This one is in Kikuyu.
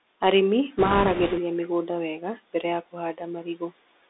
Arĩmi maharagĩrĩria mĩgũnda wega mbere ya kũhanda marigũ